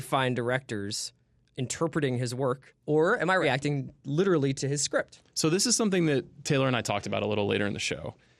fine directors interpreting his work, or am I reacting literally to his script? So, this is something that Taylor and I talked about a little later in the show.